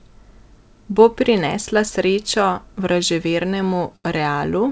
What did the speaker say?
Bo prinesla srečo vraževernemu Realu?